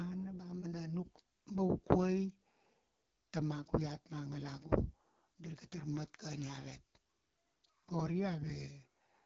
ba amana nuk, maukuai, tamagu iat ma ngalagu. Dir ga tar mat kan iavet. Gori ave,